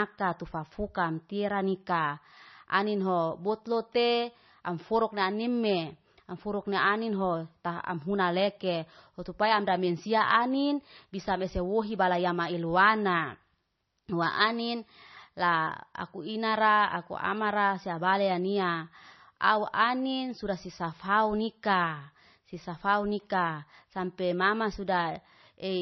minakat tu fafukan teranika, aninho botlote amforuk nianime, amforuk nianin ho taha amhuna leke. Hotopaya amdemensia anin bisa mesewohi bayalana eluana. Huwa anin la, aku inara akuamara seabaleyania au anin sudah sisa faunika. Sisa faunika sampe mama sudah ei